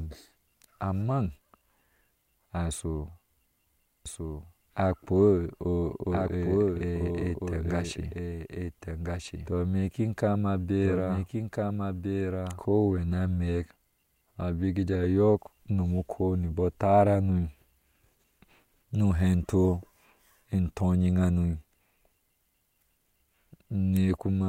nɔɔ amma asho akpoh etengashe toh ime kin kama abera kowani amek abigijaa ayɔɔk unom ukou niyo taar nano nu uhuntɔɔ etɔɔyin hano ime kuma.